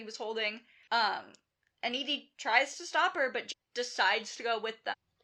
he was holding. Um, and Needy tries to stop her, but decides to go with